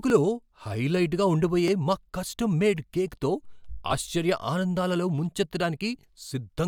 హైలైట్గా ఉండబోయే మా కస్టమ్ మేడ్ కేక్తో ఆశ్చర్య ఆనందాలలో ముంచెత్తడానికి సిద్ధంగా